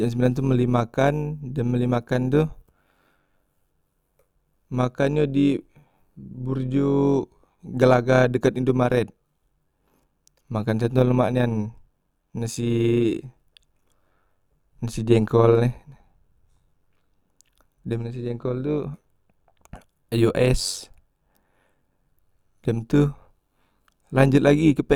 jam sembilan tu mbeli makan, da mbeli makan tu makan nyo di burjo gelagah dekat indomaret, makan situ lemak nian nasi, nasi jengkol e, dem nasi jengkol tu ayo es, dem tu lanjot lagi ke